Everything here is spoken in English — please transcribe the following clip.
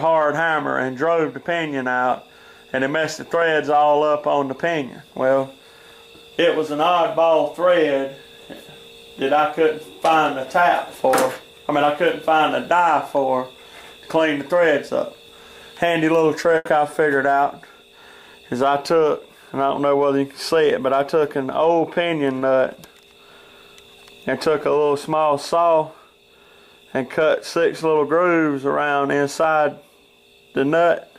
hard hammer, and drove the pinion out and it messed the threads all up on the pinion. Well, it was an oddball thread that I couldn't find the tap for. I mean, I couldn't find a die for to clean the threads up. Handy little trick I figured out is I took, and I don't know whether you can see it, but I took an old pinion nut and took a little small saw and cut six little grooves around inside the nut